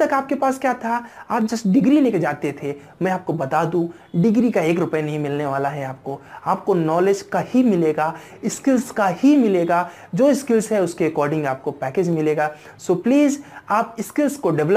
तक आपके पास क्या था आप जस्ट डिग्री लेके जाते थे मैं आपको बता दूं डिग्री का एक रुपये नहीं मिलने वाला है आपको आपको नॉलेज का ही मिलेगा स्किल्स का ही मिलेगा जो स्किल्स है उसके अकॉर्डिंग आपको पैकेज मिलेगा सो प्लीज़ आप स्किल्स को डेवलप